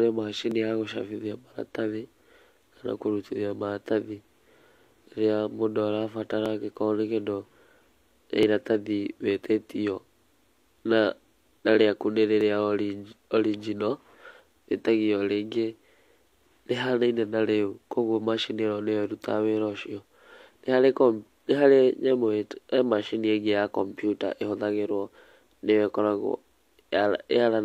nĩ macini ya gũcabithia maratathi kana kũrutithia maratathi rĩrĩa mũndũ arabatara angĩkorwo nĩ kĩndũ nĩ iratathi wĩtĩtio, na rĩaku nĩ rĩrĩa original , wĩtagio rĩngĩ rĩhanaine na rĩu koguo macini ĩyo nĩyo ĩrutaga wĩra ũcio. Nĩ hari nyamũ, he macini ĩngĩ ya kompiuta ĩhũthagĩrwo, nĩyo ĩkoragwo